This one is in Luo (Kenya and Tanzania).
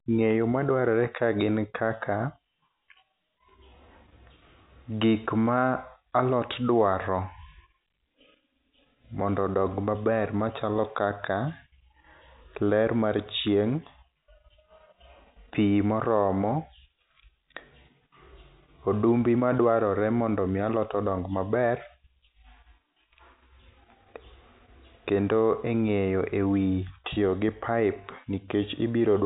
Ng'eyo madwarore ka gin kaka: gik ma alot dwaro mondo odong maber machalo kaka: ler mar chieng', pii moromo, odumbe madwarore mondo mi alot odong maber kendo e ng'eyo ewii tiyo gi pipe nikech, ibiro